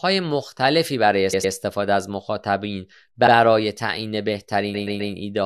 های مختلفی برای استفاده از مخاطبین برای تعیین بهترین ایده